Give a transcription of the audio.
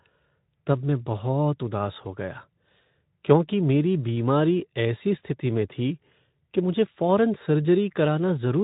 तब मैं बहुत उदास हो गया, क्योंकि मेरी बीमारी ऐसी स्थिति में थी कि मुझे फ़ौरन सर्जरी कराना ज़रूरी